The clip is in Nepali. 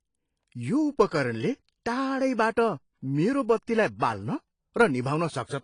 यो उपकरणले टाढैबाट मेरो बत्तीलाई बाल्न र निभाउन सक्छ त?